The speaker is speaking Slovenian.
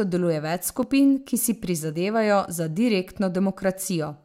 deluje več skupin, ki si prizadevajo za direktno demokracijo.